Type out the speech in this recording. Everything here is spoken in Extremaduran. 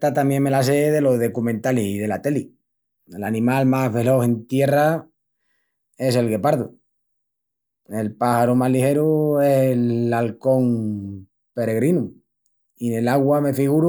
tamién me la sé delos decumentalis dela teli… L'animal mas velós en tierra es el guepardu. El páxaru más ligeru es l'alcón peregrinu. I nel augua me figuru